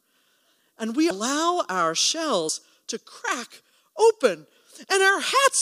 and we allow our shells to crack open and our hats